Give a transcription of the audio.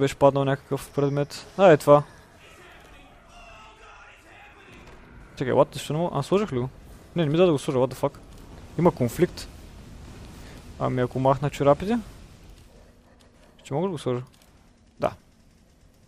беше паднал някакъв предмет. А, е това. Чакай, лата, защо не мога? А, сложих ли го? Не, не ми даде да го служа, what the fuck. Има конфликт. Ами ако махна чорапите... Ще мога да го сложа? Да.